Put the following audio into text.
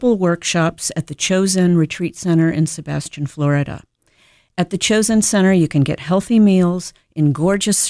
workshops at the Chosen Retreat Center in Sebastian, Florida. At the Chosen Center, you can get healthy meals in gorgeous